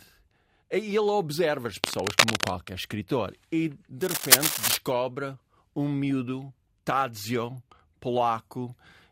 ele observa as pessoas como qualquer escritor e de repente descobre um miúdo, Tadzio, polaco,